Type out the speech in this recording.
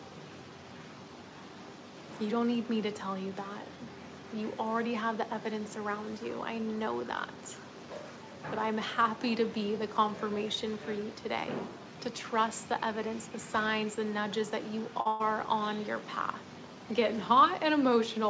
You don't need me to tell you that. You already have the evidence around you. I know that. But I'm happy to be the confirmation for you today to trust the evidence, the signs, the nudges that you are on your path. I'm getting hot and emotional